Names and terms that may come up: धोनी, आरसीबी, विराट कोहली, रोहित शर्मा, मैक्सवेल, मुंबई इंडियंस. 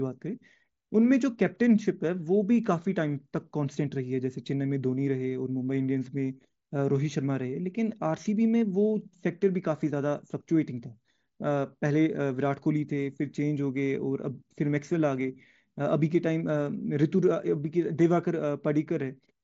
बात करें उनमें जो कैप्टनशिप है वो भी काफी टाइम तक कांस्टेंट रही है जैसे चेन्नई में धोनी रहे और मुंबई इंडियंस में अ, रोहित शर्मा रहे लेकिन आरसीबी में वो फैक्टर भी काफी ज्यादा फ्लक्चुएटिंग था अ, पहले अ, विराट कोहली थे फिर चेंज हो गए और अब फिर मैक्सवेल आ गए अ, अभी के टाइम अ, ऋतु अभी के दिवाकर अ, पडिक्कर है